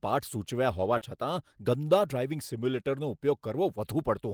પાઠ સૂચવ્યા હોવા છતાં, ગંદા ડ્રાઈવિંગ સિમ્યુલેટરનો ઉપયોગ કરવો વધુ પડતું